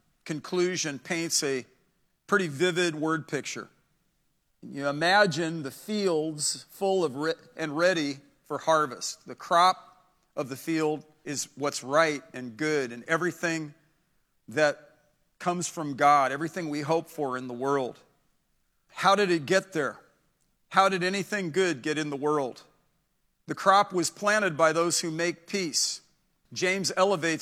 conclusion paints a pretty vivid word picture. You imagine the fields full of re- and ready for harvest, the crop of the field is what's right and good, and everything that comes from God, everything we hope for in the world. How did it get there? How did anything good get in the world? The crop was planted by those who make peace. James elevates